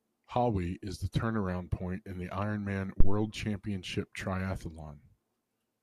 Hawi is the turnaround point for the Ironman World Championship Triathlon.